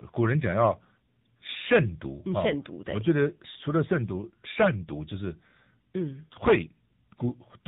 古人讲要慎独，慎独。我觉得除了慎独，善独就是，嗯，会。孤